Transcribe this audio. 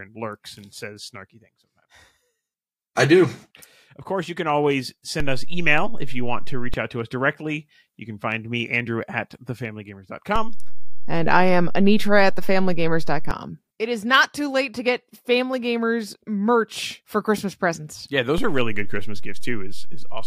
and lurks and says snarky things sometimes. I do. Of course, you can always send us email if you want to reach out to us directly. You can find me, Andrew, at thefamilygamers.com. And I am Anitra at thefamilygamers.com. It is not too late to get Family Gamers merch for Christmas presents. Yeah, those are really good Christmas gifts too. Is is awesome